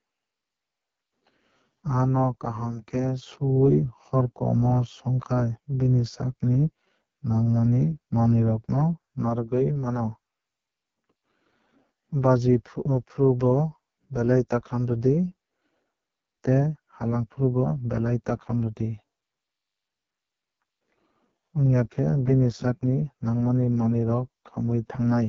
Aa no kaham khe suwui hor kom khe songkhai bini saak ni nangmani manwui no naragwui mano. Baji fru bo belai ta khamrwdi tei halangfru bo belai ta khamrwdi. Wngya khe bini saakni nangmani manwui rok khamwui thangnai.